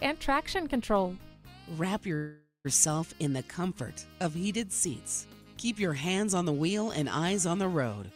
and traction control. Wrap yourself in the comfort of heated seats Keep your hands on the wheel and eyes on the road